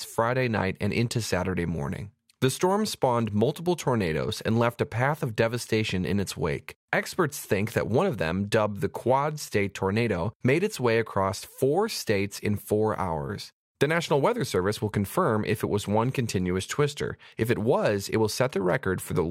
Friday night and into Saturday morning. The storm spawned multiple tornadoes and left a path of devastation in its wake. Experts think that one of them, dubbed the Quad State Tornado, made its way across four states in four hours. The National Weather Service will confirm if it was one continuous twister. If it was, it will set the record for the